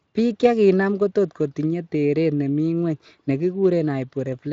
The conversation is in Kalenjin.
Bik chiginam ko tot kotinye teret nemi ng'weny negiguren hyporeflexia